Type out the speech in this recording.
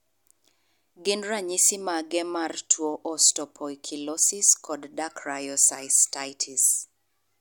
Gin ranyisi mage mar tuo Osteopoikilosis and dacryocystitis?